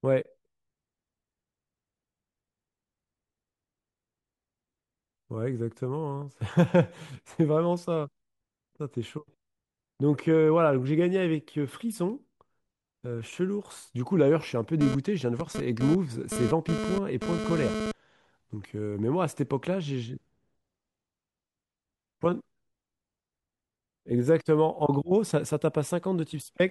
Ouais, ouais, exactement. hein. C'est vraiment ça. Ça, t'es chaud. Donc euh, voilà, donc j'ai gagné avec euh, Frisson, euh, Chelours. Du coup, d'ailleurs, je suis un peu dégoûté. Je viens de voir, c'est Egg Moves, c'est Vampi Point et Point de Colère. Donc, euh, mais moi, à cette époque-là, j'ai. j'ai- point- Exactement. En gros, ça, ça tape à 50 de type spectre.